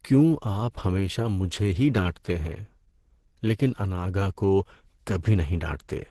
کیوں آپ ہمیشہ مجھے ہی ڈانٹتے ہیں لیکن اناگھا کو کبھی نہیں ڈانٹتے؟